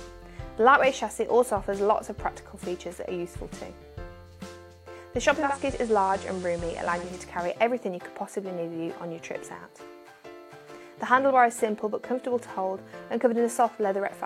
The lightweight chassis also offers lots of practical features that are useful too. The shopping basket is large and roomy, allowing you to carry everything you could possibly need you on your trips out. The handlebar is simple but comfortable to hold and covered in a soft leatherette